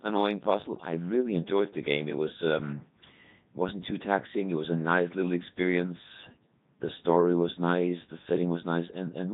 annoying puzzle, I really enjoyed the game. It was um, wasn't too taxing. It was a nice little experience. The story was nice. The setting was nice, and and